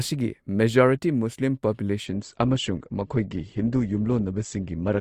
ꯃꯁꯤꯒꯤ majority Muslim population ꯑꯃꯁꯨꯡ ꯃꯈꯣꯏꯒꯤ ꯍꯤꯟꯗꯨ ꯌꯨꯝꯂꯣꯟꯅꯕꯁꯤꯡꯒꯤ ꯃꯔꯛꯇ